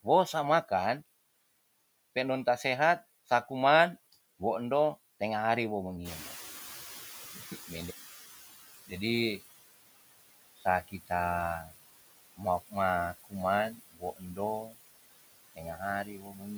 wo sa makan pe endon ta sehat sa kuman wo endo tenga hari wo wengindo jadi sa kita ma kuman wo endo tenga hari mo